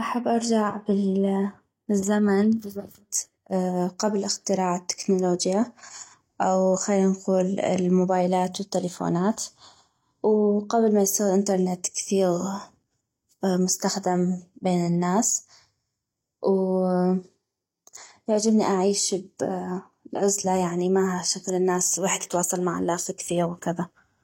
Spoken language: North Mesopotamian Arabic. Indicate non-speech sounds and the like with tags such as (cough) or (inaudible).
احب ارجع بالزمن (noise) لوقت قبل اختراع التكنلوجيا او خلي نقول الموبايلات والتلفونات وقبل ما يصيغ الانترنت كثيغ (hesitation) مستخدم بين الناس ويعجبني اعيش ب (hesitation) بعزلة يعني ما هشكل الناس ويحد يتواصل مع الماي كثيغ وكذا